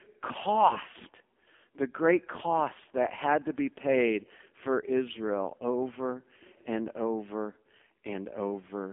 cost, the great cost that had to be paid for Israel over and over and over